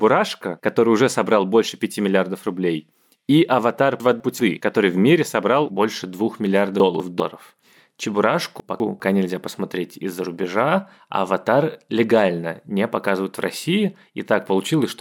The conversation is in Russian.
«Чебурашка», который уже собрал больше 5 миллиардов рублей – и «Аватар. Путь воды», который в мире собрал больше 2 миллиардов долларов. Чебурашку пока нельзя посмотреть из-за рубежа, а «Аватар» легально не показывают в России. И так получилось, что